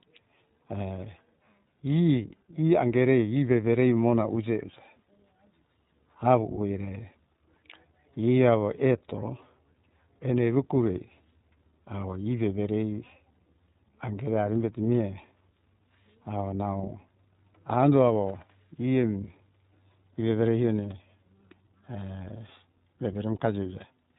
eh i hangerei i vevere mohona uje euja. awo oire i awo eto ehene evecoroi awo i veverei hangerei arumbeto mihe awo nau ando awo i veverei heone eh vevere kajeuja